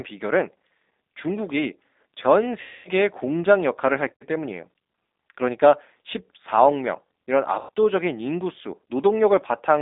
비결은 중국이 전 세계의 공장 역할을 했기 때문이에요. 그러니까 14억 명, 이런 압도적인 인구수, 노동력을 바탕으로